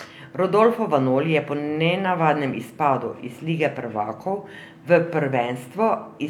Rodolfo Vanoli je po nenavadnem izpadu iz Lige prvakov v prvenstvu